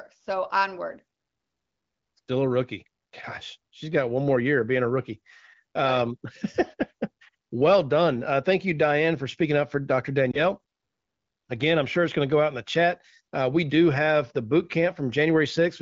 so onward still a rookie gosh she's got one more year being a rookie right. Um, well done uh, thank you diane for speaking up for dr danielle again i'm sure it's going to go out in the chat uh, we do have the boot camp from January 6th. We